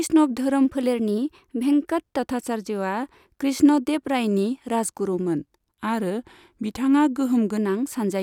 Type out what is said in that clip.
बैष्णव धोरोम फोलेरनि भेंकट तथाचार्यआ कृष्ण देव रायनि राजगुरुमोन, आरो बिथाङा गोहोम गोनां सानजायोमोन।